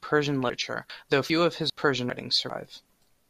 Persian literature, though few of his Persian writings survive.